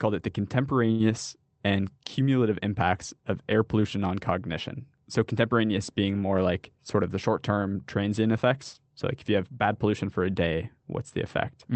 called it the contemporaneous and cumulative impacts of air pollution on cognition. So contemporaneous being more like sort of the short term transient effects, so like if you have bad pollution for a day, what's the effect?